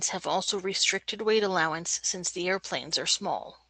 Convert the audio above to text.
have also restricted weight allowance since the airplanes are small.